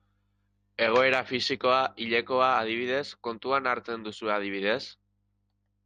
Egoera fisikoa, hilekoa, adibidez, kontuan hartzen duzue adibidez?